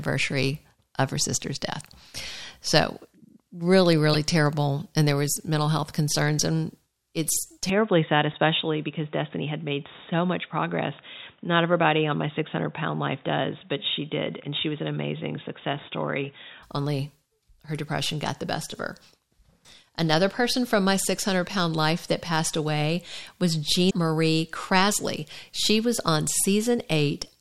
anniversary of her sister's death. So, really, really terrible. And there was mental health concerns and it's terribly sad, especially because Destiny had made so much progress. Not everybody on my 600 pound life does, but she did. And she was an amazing success story. Only her depression got the best of her. Another person from my 600 pound life that passed away was Gina Marie Krasley. She was on season eight,